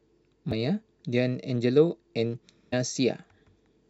Mya Deangelo and Nyasia